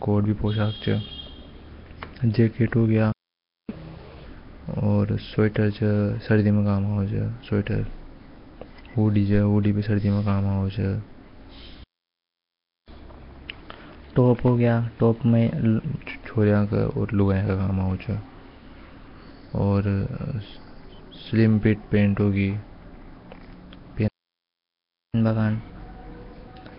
कोड भी पोषक च जैकेट हो गया और स्वेटर सर्दी में काम आवे हुंडी च स्वेटर में काम आवे चोरियां में टॉप हो गया। टॉप लुगाया के कम आवे च और स्लिम फिट पैंट होगी पहनना कमजोर